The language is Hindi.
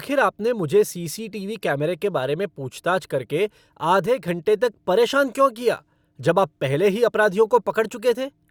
आखिर आपने मुझे सीसीटीवी कैमरे के बारे में पूछताछ करके आधे घंटे तक परेशान क्यों किया, जब आप पहले ही अपराधियों को पकड़ चुके थे?